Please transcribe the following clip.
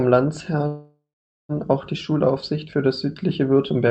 Landesherrn auch die Schulaufsicht für das südliche Württemberg